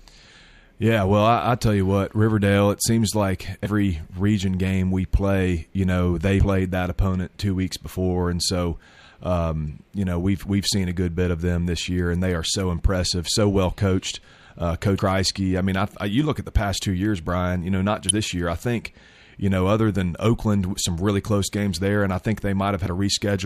Yeah, well, I, I, tell you what, Riverdale, it seems like every region game we play, you know, they played that opponent two weeks before. And so, um, you know, we've, we've seen a good bit of them this year, and they are so impressive, so well coached. Uh, Coach Kreisky, I mean, I, I, you look at the past two years, Brian, you know, not just this year, I think – you know, other than Oakland, some really close games there, and I think they might have had a reschedule